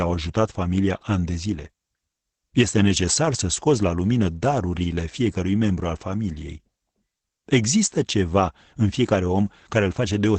ajutat familia ani de zile. Este necesar să scoți la lumină darurile fiecărui membru al familiei. Există ceva în fiecare om care îl face